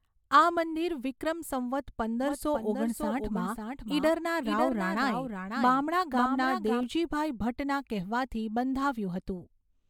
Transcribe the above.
આ મંદિર વિક્રમ સંવત પંદરસો ઓગણસાઠમાં ઇડરના રાવ રાણાએ બામણા ગામના દેવજીભાઈ ભટૃના કહેવાથી બંધાવ્યું હતું.